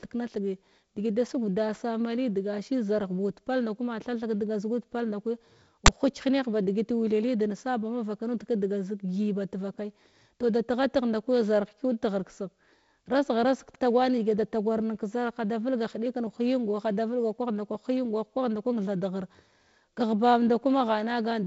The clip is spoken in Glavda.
theknathigi degit da sugwaveda sa malid gashi zarh bud pak ndakwi huch heneh ba degit wula lideh sa ba mavakai nud kədega zig gyibat vakai toh da. Teghateg ndaku zarh kyudteghr kesegh rasgha reseg tkətagwani yadai da tagwar nen ka’zarh ada vulga kwah nda kwanthad ghr kəgh bab ndakwi magha nagan